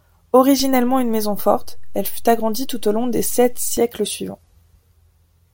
Originellement une maison forte, elle fut agrandie tout au long des sept siècles suivants.